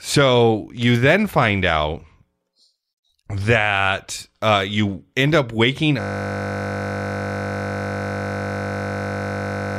So you then find out that uh, you end up waking